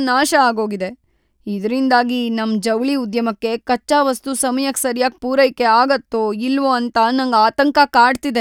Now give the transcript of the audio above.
ನಾಶ ಆಗೋಗಿದೆ, ಇದ್ರಿಂದಾಗಿ ನಮ್ ಜವಳಿ ಉದ್ಯಮಕ್ಕೆ ಕಚ್ಚಾ ವಸ್ತು ಸಮಯಕ್ ಸರ್ಯಾಗಿ ಪೂರೈಕೆ ಆಗತ್ತೋ ಇಲ್ವೋ ಅಂತ ನಂಗ್‌ ಆತಂಕ ಕಾಡ್ತಿದೆ.